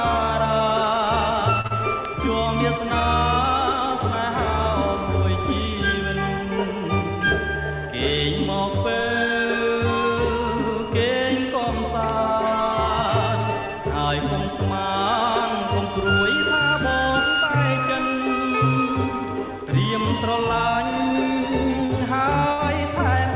មួយថាបងតែចិនត្រៀមស្រឡាញ់ហើយថែម